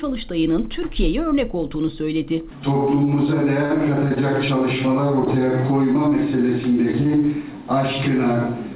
çalıştayının Türkiye'ye örnek olduğunu söyledi. Toplumumuza değer katacak çalışmalar ortaya koyma meselesindeki aşkına,